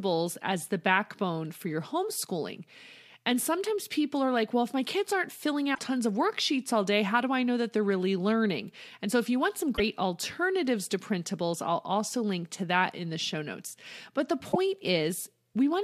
as the backbone for your homeschooling and sometimes people are like, well, if my kids aren't filling tons of worksheets all day, how do I know that they're really learning? And so, if you want some great alternatives to printables, I'll also link to that in the show notes. But the point is, we want